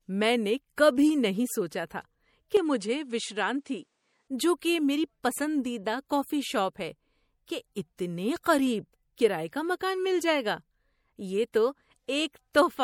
میں نے کبھی نہیں سوچا تھا کہ مجھے وشرانتھی، جو کہ میری پسندیدہ کافی شاپ ہے، کے اتنے قریب کرایے کا مکان مل جائے گا۔ یہ تو ایک تحفہ